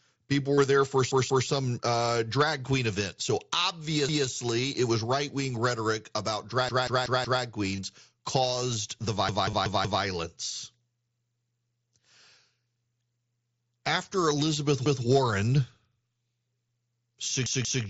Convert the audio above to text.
people were there for some uh, drag queen event. So obviously, it was right wing rhetoric about drag queens caused the violence. After Elizabeth Warren